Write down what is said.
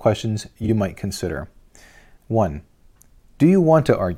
questions you might consider. 1. Do you want to argue?